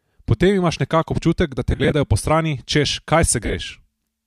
Potem imaš nekako občutek, da te gledajo postrani, češ: "Kaj se greš?